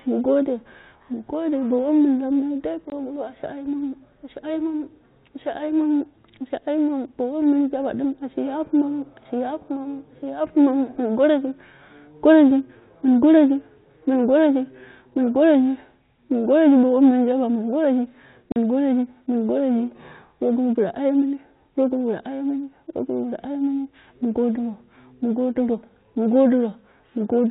mu gode, mu gode, bo wom mun luumui dui proguru ata aimamu boshe, ayemini, loshe ayemini loshie ayemini, bo wom mun jaba dai ashi yape mamu ashi yape mai, ashi yape mamu mira goroji, mun goroji, mun goroji mun goroji, mun goroji bo womuuu jaba mun goroji, mu goroji mur goroji, mun goroji, proguru bila aye mimi proguru bila aye mini proguru aye mimi mu godiro. ma godiro, mu godiro mu godiro